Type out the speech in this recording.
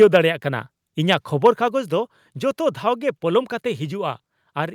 ᱫᱟᱲᱮᱭᱟᱜ ᱠᱟᱱᱟ ! ᱤᱧᱟᱹᱜ ᱠᱷᱚᱵᱚᱨ ᱠᱟᱜᱚᱡᱽᱫᱚ ᱡᱚᱛᱚ ᱫᱷᱟᱣᱜᱮ ᱯᱚᱞᱚᱢ ᱠᱟᱛᱮ ᱦᱤᱡᱩᱜᱼᱟ, ᱟᱨ